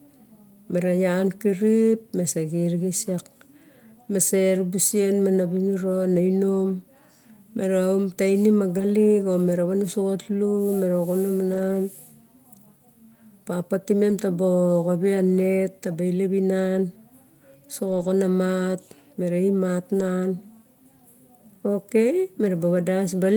me ra ian kirip, me sa xirixis lak, me serubusen mana viniro, na inom, mera om tainim magalik omera van uso xatlu, me ra vati oso xatlu mera oxonom ana, papa timem taba oxave a net taba i lep man so xa oxon namat, mera i mat nan ok me raba vadas